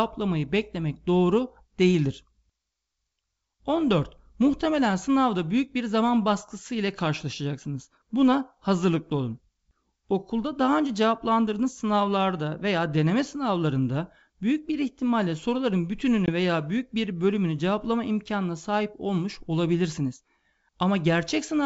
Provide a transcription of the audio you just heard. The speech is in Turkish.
cevaplamayı beklemek doğru değildir. 14. Muhtemelen sınavda büyük bir zaman baskısı ile karşılaşacaksınız. Buna hazırlıklı olun. Okulda daha önce cevaplandırdığınız sınavlarda veya deneme sınavlarında büyük bir ihtimalle soruların bütününü veya büyük bir bölümünü cevaplama imkanına sahip olmuş olabilirsiniz. Ama gerçek